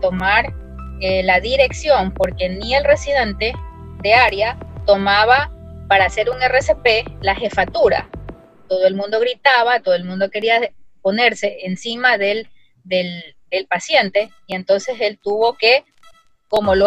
tomar eh, la dirección porque ni el residente de área tomaba para hacer un RCP la jefatura. Todo el mundo gritaba, todo el mundo quería ponerse encima del, del, paciente y entonces él tuvo que, como lo